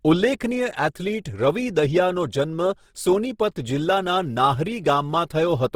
ઉલ્લેખનીય ઍથ્લીટ રવિ દહિયાનો જન્મ સોનીપત જિલ્લાના નાહરી ગામમાં થયો હતો.